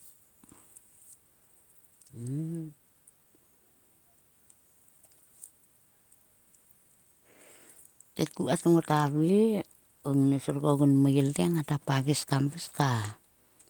Tetku kat ngota vle, o ngnes ruk kogun meil ngata pagis. Ngat pis kaim pis ka